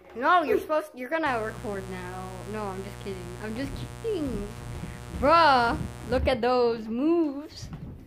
No, you're supposed you're gonna record now. No, I'm just kidding. I'm just kidding. Bruh, look at those moves.